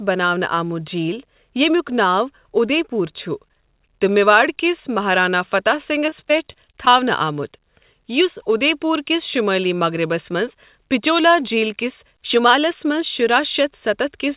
بَناونہٕ آمُت جیٖل ییٚمیُک ناو اُدے پوٗر چُھ تہٕ میواڑ کِس مہارانا فتح سنگَس پیٹھ تھاونہٕ آمُت، یُس اُدَے پوٗرِ کِس شُمٲلۍ مغرِبَس منٛز پچولا جیٖل کِس شُمالَس منٛز شُراہ شیتھ شیت کِس دہائی